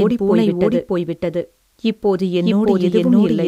என் பூனை ஓடிப்போய்விட்டது, இப்போது என்னோடு